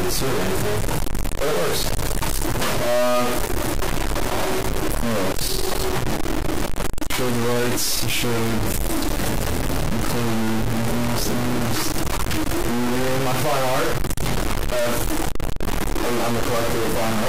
doesn't serve anything, but it works. Uh, what else? Showed the lights, showed enclosure, anything else that I missed? My living room, my fine art. I've. I'm, I'm a collector of fine